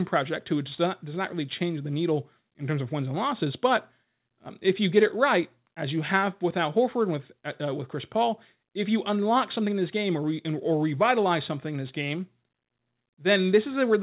project who does not, does not really change the needle in terms of wins and losses, but um, if you get it right, as you have with Al Horford and with, uh, uh, with Chris Paul, if you unlock something in this game or, re- or revitalize something in this game, then this is a, re-